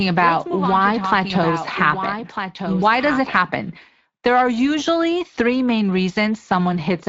let's move on to talking about why plateaus happen. Why does it happen? There are usually three main reasons someone hits